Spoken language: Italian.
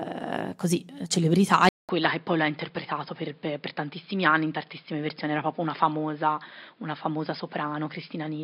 eh, così, celebrità ed è quella che poi l'ha interpretato per, per, per, tantissimi anni in tantissime versioni, era proprio una famosa, una famosa soprano, Cristina